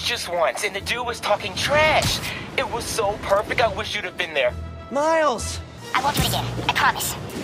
just once, and the dude was talking trash. It was so perfect, I wish you'd have been there. Miles! I won't do it again. I promise.